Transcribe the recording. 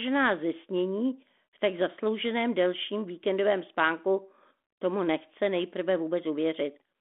vytržená ze snění v tak zaslouženém delším víkendovém spánku tomu nechce nejprve vůbec uvěřit